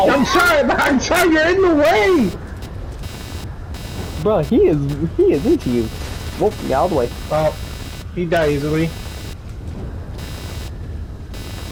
I'm sorry, I'm sorry, you're in the way! Bro, he is, he is into you. Whoop, yeah, all the way. Oh, he died easily.